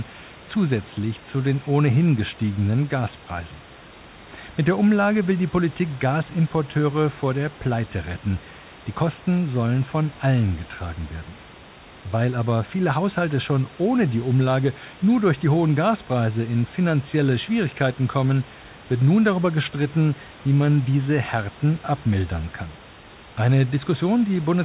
zusätzlich zu den ohnehin gestiegenen Gaspreisen. Mit der Umlage will die Politik Gasimporteure vor der Pleite retten. Die Kosten sollen von allen getragen werden. Weil aber viele Haushalte schon ohne die Umlage nur durch die hohen Gaspreise in finanzielle Schwierigkeiten kommen, wird nun darüber gestritten, wie man diese Härten abmildern kann. Eine Diskussion, die